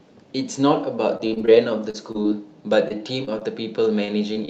it's not about the brand of the school but the team of the people managing